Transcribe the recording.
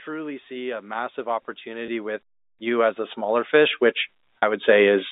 truly see a massive opportunity with you as the smaller fish, which I would say is